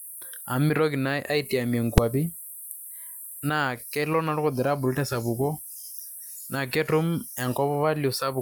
Amu mitoki naa atiamie nkwapi, naa kelo naa orkujita abulu tesapuko. Na ketum enkop value sapuk